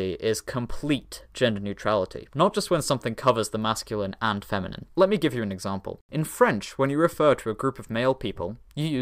is complete gender neutrality, not just when something covers the masculine and feminine. Let me give you an example. In French, when you refer to a group of male people, you use